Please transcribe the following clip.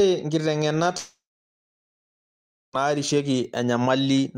nkiteng'enat naarishieki enyamali